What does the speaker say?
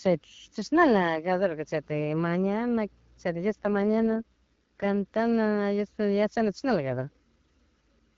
chaytik chashnala kadorka chayti mañana chay Diosta mañana, kantana, Diosta yachana, chayshnala kador